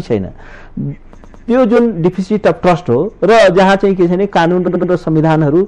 छैन त्यो जुन डिफिसिट अफ ट्रस्ट हो र जहाँ चाहिँ के छ भने कानुन र संविधानहरू